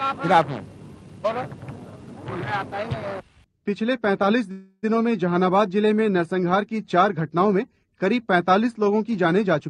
खिलाफ खिलाफ है पिछले 45 दिनों में जहानाबाद जिले में नरसंहार की चार घटनाओं में करीब 45 लोगों की जानें जा